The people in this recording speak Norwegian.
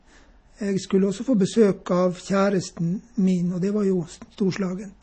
Jeg skulle også få besøk av kjæresten min, og det var jo s storslagent.